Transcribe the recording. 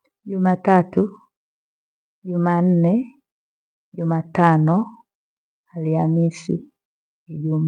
Jumatatu, Jumanne, Jumatano, Alhamisi, Ijumaa,